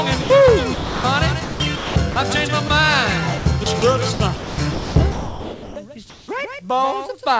and woo, honey, I've changed my mind. This love is fine. Goodness gracious, great balls of fire.